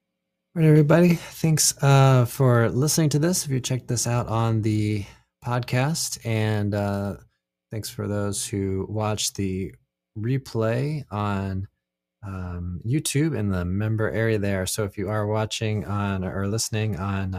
everybody. Thanks uh, for listening to this. If you checked this out on the podcast, and uh, thanks for those who watched the replay on um, YouTube in the member area there. So if you are watching on or listening on